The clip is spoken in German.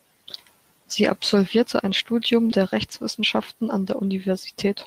Sie absolvierte ein Studium der Rechtswissenschaften an der Universität